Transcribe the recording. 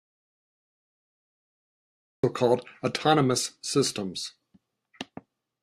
called autonomous systems.